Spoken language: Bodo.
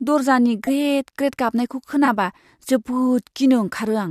दरजानि ग्रेद ग्रेद गाबनायखौ खोनाबा जोबोद गिनो ओंखारो आं।